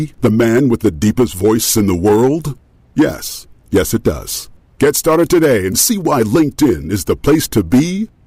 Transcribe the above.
the man with the deepest voice in the world? Yes. Yes, it does. Get started today and see why LinkedIn is the place to be